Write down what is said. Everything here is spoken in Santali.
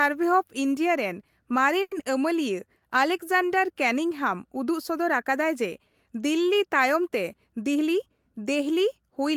ᱥᱟᱨᱵᱷᱮ ᱚᱯ ᱤᱱᱰᱤᱭᱟ ᱨᱮᱱ ᱢᱟᱨᱮᱱ ᱟᱹᱢᱟᱹᱞᱤᱭᱟᱹ ᱟᱞᱮᱠᱡᱟᱱᱰᱟᱨ ᱠᱮᱱᱤᱝᱦᱟᱢ ᱩᱫᱩᱜᱥᱚᱫᱚᱨ ᱟᱠᱟᱫᱟᱭ ᱡᱮ, ᱫᱤᱞᱞᱤ ᱛᱟᱭᱚᱢ ᱛᱮ ᱫᱤᱦᱚᱞᱤ/ᱫᱮᱦᱚᱞᱤ ᱦᱩᱭ